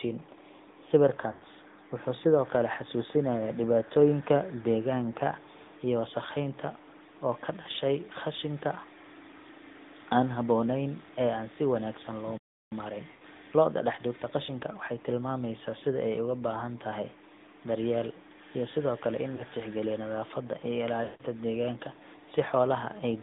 Sawirkaas wuxuu sidoo kale xusuusinayaa dhibaatooyinka deegaanka iyo wasakhaynta oo ka dhashay qashinka aan habboonayn ee aan si wanaagsan loo maarayn. Lo’da dhex joogta qashinka waxay tilmaamaysaa sida ay ugu baahan tahay daryeel, iyo sidoo kale in tixgeliyo nadaafadda iyo ilaalinta deegaanka si xoolaha iyo